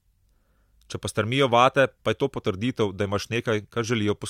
Če pa strmijo vate, pa je to potrditev, da imaš nekaj, kar želijo